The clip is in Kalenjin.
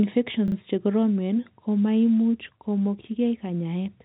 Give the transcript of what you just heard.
infections chemokoromen komaimuch komokyigei kanyaet